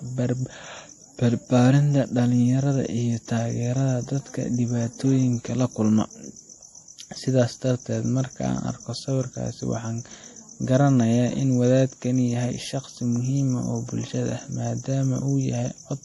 barbaarinta dhalinyarada iyo taageerada dadka dhibaatooyinka la kulma. Sidaas darteed, markaan arko sawirkaas, waxaan garanayaa in wadaadkani yahay shaqsi muhiim u ah bulshada, maadaama uu yahay cod